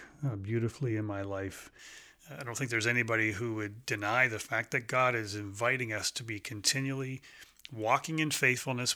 uh, beautifully in my life? I don't think there's anybody who would deny the fact that God is inviting us to be continually walking in faithfulness